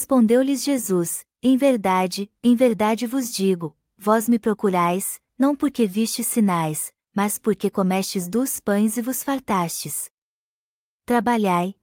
Respondeu-lhes Jesus: Em verdade, em verdade vos digo: vós me procurais, não porque vistes sinais, mas porque comestes dos pães e vos fartastes. Trabalhai,